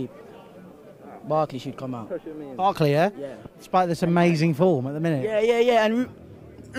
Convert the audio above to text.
Barkley should come out. Barkley, yeah? Yeah. Despite this amazing form at the minute. Yeah, yeah, yeah. And